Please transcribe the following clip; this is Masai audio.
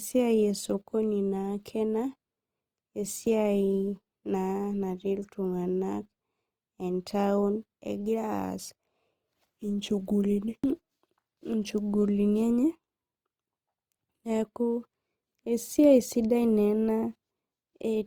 esiai na natii ltunganak entaun egira aas inchugulini enye neaku esiai sidai na ena